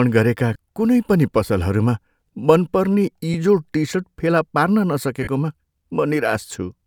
गरेका कुनै पनि पसलहरूमा मनपर्ने इजोड टिसर्ट फेला पार्न नसकेकोमा म निराश छु।